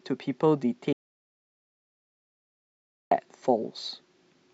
to people detained led falls